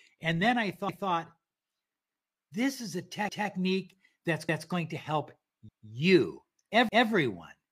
And then I thought, this is a technique that's going to help you, everyone,